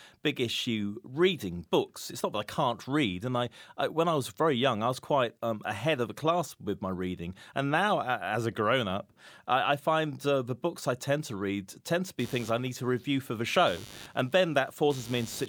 big issue reading books. It's not that I can't read. And I, I when I was very young, I was quite um, ahead of the class with my reading. And now, as a grown up, I, I find uh, the books I tend to read tend to be things I need to review for the show. And then that forces me into a